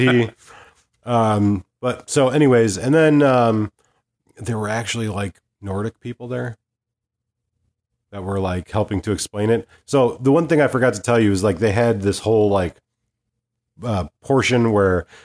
he? Um, but so, anyways, and then um, there were actually like Nordic people there that were like helping to explain it. So the one thing I forgot to tell you is like they had this whole like uh, portion where